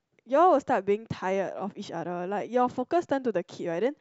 you all will start being tired of each other like your focus turn to the kid right then